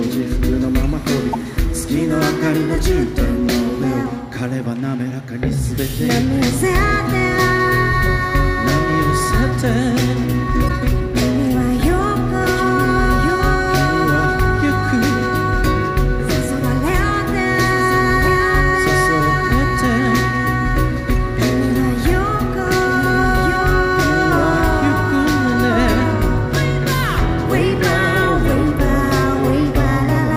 時服のまま飛びむ月の明かりの絨毯の上を彼は滑らかに全て